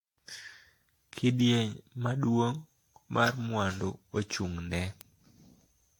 Kidieny maduong� mar mwandu ochung�ne.